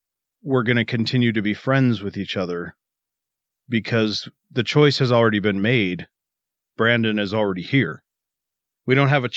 were going to continue to be friends with each other because the choice has already been made. Brandon is already here. We don't have a